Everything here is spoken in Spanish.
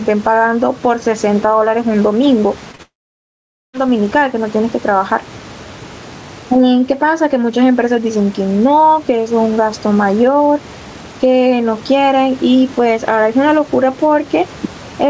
estén pagando por 60 dólares un domingo, dominical, que no tienes que trabajar. Mm, ¿Qué pasa? Que muchas empresas dicen que no, que es un gasto mayor, que no quieren y pues ahora es una locura porque él